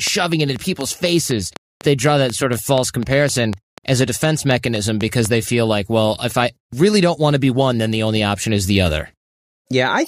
shoving it into people's faces. They draw that sort of false comparison as a defense mechanism because they feel like, well, if I really don't want to be one, then the only option is the other. Yeah, I